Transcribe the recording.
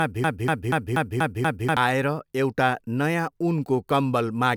आएर एउटा नयाँ ऊनको कम्बल मागे।